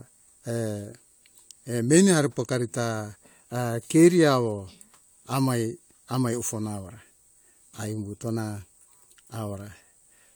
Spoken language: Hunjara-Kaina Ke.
meni aru pokari ta e keriawo amae amae ufa nahora ai humbutona aura